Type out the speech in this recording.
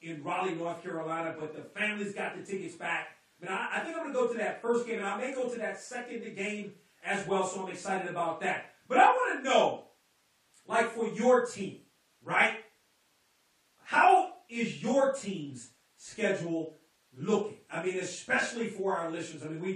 in Raleigh, North Carolina, but the family's got the tickets back. I mean, I, I think I'm going to go to that first game, and I may go to that second game as well. So I'm excited about that. But I want to know like for your team, right? How is your team's schedule looking? I mean, especially for our listeners. I mean, we